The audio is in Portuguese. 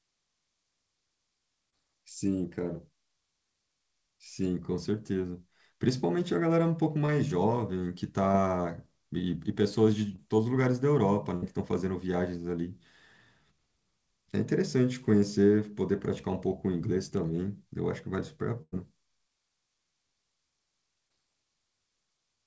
Sim, cara. Sim, com certeza. Principalmente a galera um pouco mais jovem, que tá. E, e pessoas de todos os lugares da Europa, né, que estão fazendo viagens ali. É interessante conhecer, poder praticar um pouco o inglês também. Eu acho que vale super a pena.